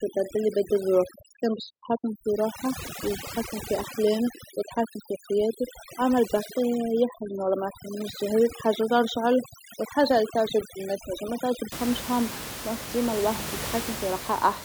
يبدل يبدل الروح، كان باش يتحكم في روحه يتحكم في أحلامه يتحكم في حياتو، العمل الباقي يحلم ولا ما يحلمش هاذي الحاجه والحاجه اللي تعجبني تنجم ما تعجبهمش هوما، إذن ديما الواحد يتحكم في روحه أحسن